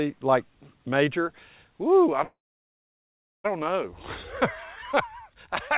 like Major? Woo, I don't know. I